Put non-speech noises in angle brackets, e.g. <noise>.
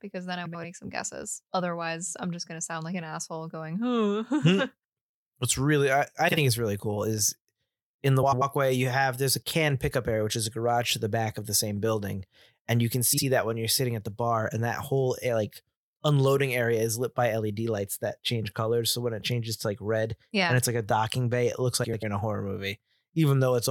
because then I would make some guesses. Otherwise, I'm just going to sound like an asshole going, huh. Hmm. <laughs> What's really, I, I think it's really cool is in the walkway, you have there's a can pickup area, which is a garage to the back of the same building. And you can see that when you're sitting at the bar, and that whole eh, like unloading area is lit by LED lights that change colors. So when it changes to like red yeah. and it's like a docking bay, it looks like you're in a horror movie, even though it's